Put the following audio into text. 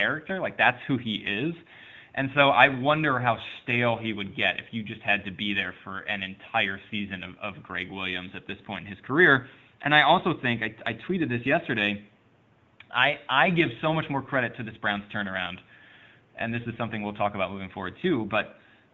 character. Like that's who he is. And so I wonder how stale he would get if you just had to be there for an entire season of, of Gregg Williams at this point in his career. And I also think, I, I tweeted this yesterday, I, I give so much more credit to this Browns turnaround. And this is something we'll talk about moving forward too. But